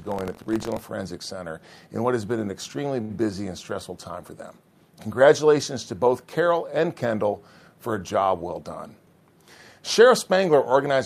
going at the Regional Forensic Center in what has been an extremely busy and stressful time for them. Congratulations to both Carol and Kendall for a job well done. Sheriff Spangler organized